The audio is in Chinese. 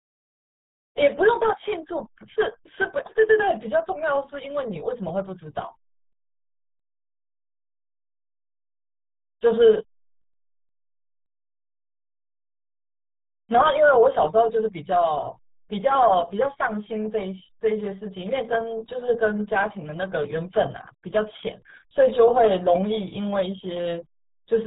也不用到庆祝，是是不，对对对，比较重要的是因为你为什么会不知道，就是然后因为我小时候就是比较比较比较上心这一这一些事情，因为跟就是跟家庭的那个缘分啊比较浅，所以就会容易因为一些就